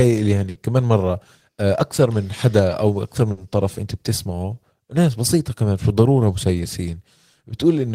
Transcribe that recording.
هي يعني كمان مره آه، اكثر من حدا او اكثر من طرف انت بتسمعه ناس بسيطه كمان مش بالضروره مسيسين بتقول انه